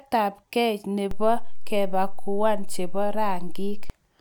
Kaumetabgei nebo kebakuan chebo rangik.